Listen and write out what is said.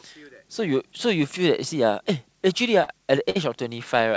so you so you feel that you see ah eh actually ah at the age of twenty five